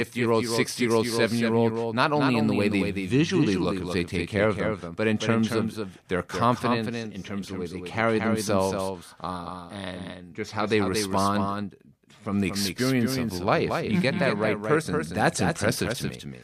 50 year old, 60 year old, 7 year old, not only in the way they visually look if they take care of them, but in terms of their confidence, in terms of the way they carry themselves, uh, and just how they respond from the experience of life. You mm-hmm. get that mm-hmm. right person. That's impressive to me.